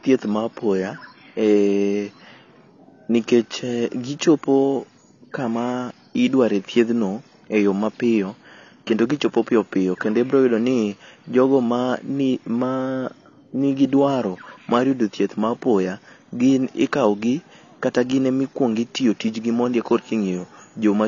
thieth ma apoya nikech gichopo kama idware thiedhno eyo mapiyo kendo gichopo piyo piyo kendo ibro yudoni jogo ma ,nigi dwaro mar yudo thieth ma apoya gin ikawogi kata gin emakwongo itiyo tijgi mondi koreka ing'iyo jomatuwo